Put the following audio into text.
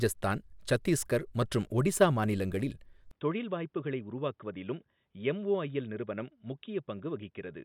ராஜஸ்தான், சத்தீஸ்கர் மற்றும் ஒடிசா மாநிலங்களில் தொழில் வாய்ப்புகளை உருவாக்குவதிலும் எம்ஒஐஎல் நிறுவனம் முக்கியப் பங்கு வகிக்கிறது.